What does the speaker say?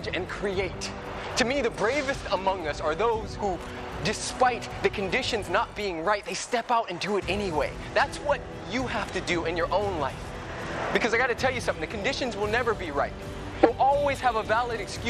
and create. To me, the bravest among us are those who, despite the conditions not being right, they step out and do it anyway. That's what you have to do in your own life. Because I gotta tell you something, the conditions will never be right. You'll always have a valid excuse